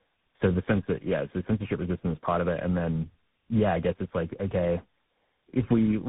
So the censor yeah, so censorship resistance is part of it. And then yeah, I guess it's like, okay, if we